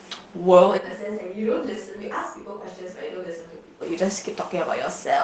world in the sense that you don't listen you ask people question but you don't listen to people you just keep talking about yourself